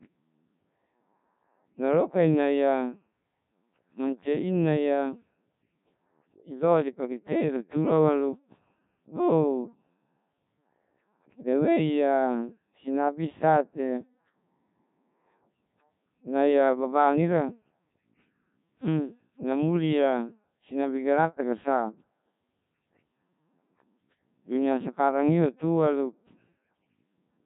naroka i nai a mancia i nai a ilo dapaki tei ra tura waluk bouuuu dawei a sinabi i sa te nai a baban ira namuli a sinabi garatak a sa. dunia sakarang iwa tu waluk